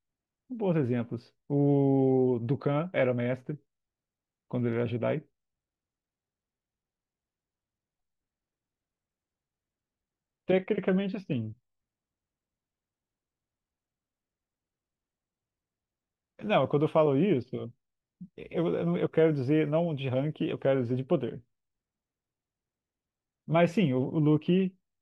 bons exemplos. O Dukan era mestre, quando ele era Jedi. Tecnicamente, assim. Não, quando eu falo isso, eu, eu não- eu quero dizer não de rank, eu quero dizer de poder. Mas sim, o, o Luke